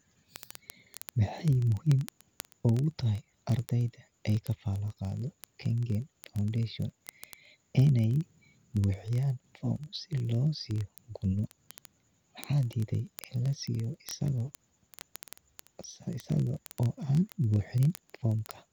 Maxee muhiim ogu tahay ardeyda ee ka fala qado kengen foundation in ee buxiyan form si lo siyo maxaa dithay in lasiyo isago buxini formkas.